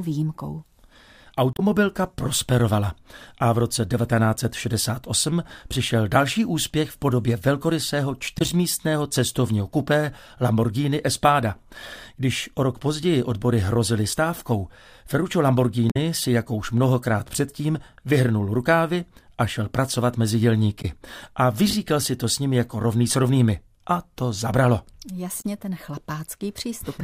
výjimkou. Automobilka prosperovala a v roce 1968 přišel další úspěch v podobě velkorysého čtyřmístného cestovního kupé Lamborghini Espada. Když o rok později odbory hrozily stávkou, Ferruccio Lamborghini si jako už mnohokrát předtím vyhrnul rukávy a šel pracovat mezi dělníky. A vyříkal si to s nimi jako rovný s rovnými a to zabralo. Jasně ten chlapácký přístup.